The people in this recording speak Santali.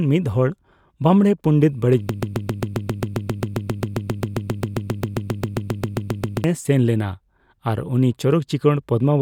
ᱢᱤᱫ ᱦᱚᱲ ᱵᱟᱢᱲᱮ ᱯᱚᱱᱰᱤᱛ ᱵᱟᱲᱤᱡ ᱮ ᱥᱮᱱ ᱞᱮᱱᱟ ᱟᱨ ᱩᱱᱤ ᱪᱚᱨᱚᱠ ᱪᱤᱠᱟᱹᱲ ᱯᱚᱫᱢᱟ